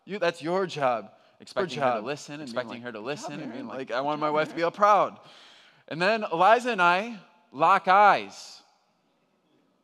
You, that's your job. Expecting her to listen and being like, good job, Aaron. Like, I want my wife to be all proud. And then Eliza and I lock eyes.